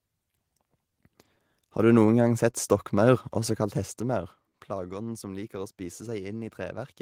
Har du noen gang sett stokkmaur, også kalt hestemaur, plageånden som liker å spise seg inn i treverket?